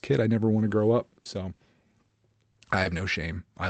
kid. I never want to grow up. So I have no shame. I